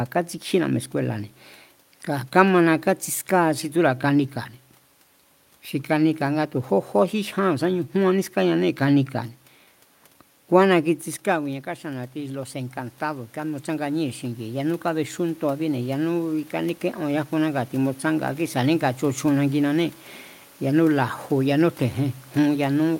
kátsíkjína mi̱e̱ skuela̱ne̱, ngaa̱ kámana kátsískáa xi tsúra̱ mi̱e̱ kanika̱ne̱, xi kanika̱ nga tu̱ jó jó, y̱ jyán ku̱ sá ñujún nískáña̱nee̱ kanika̱ne̱, kúánna kitsiskaa ngujña̱ káxaan na̱ti lo̱s e̱nka̱ntádo̱ kamitsánganíéji̱n xingi̱ji̱n, yanú kábexújnduabíi̱ yanú kaníké'oan yájuná ngaa̱ timutsánga, kísa̱ní ngaa̱ chochun indinánginanée̱, yanú la̱ju̱n yanú tje̱jejun yanú